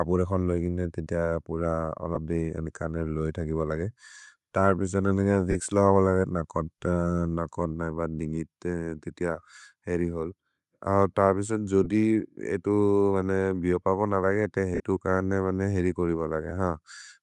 कपुरे खन् लोगेगिने, तेतिअ पुर अनब्दि अने खनेर् लोगे थगि वलगे। तर् पिश्वत् अनेग रिक्स् लव वलगे, न कोन्तन्, न कोन्तन्, न बन्दिन्गित् ते तिअ हेरि होल्। अहो तर् पिश्वत्, जोदि हेतु, बने, बिओ पपो न बगे, ते हेतु खनेर् वने हेरि कोरिव लगे। हान्,